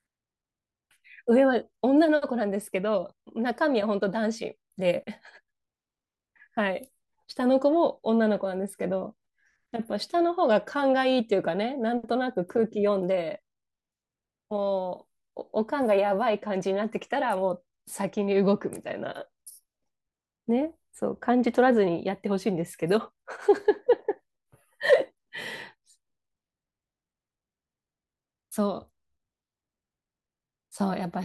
上は女の子なんですけど中身は本当男子ではい下の子も女の子なんですけどやっぱ下の方が勘がいいっていうかね、なんとなく空気読んで、もう、お、お勘がやばい感じになってきたら、もう先に動くみたいな。ね。そう、感じ取らずにやってほしいんですけど。そう、そう、やっぱ